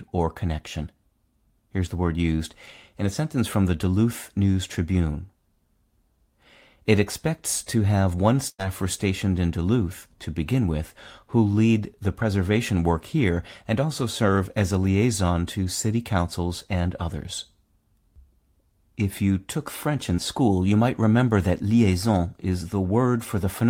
or connection. Here's the word used in a sentence from the Duluth News Tribune. It expects to have one staffer stationed in Duluth, to begin with, who lead the preservation work here and also serve as a liaison to city councils and others. If you took French in school, you might remember that liaison is the word for the